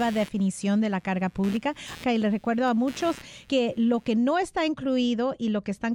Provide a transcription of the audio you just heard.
definición de la carga pública. que les recuerdo a muchos que lo que no está incluido y lo que están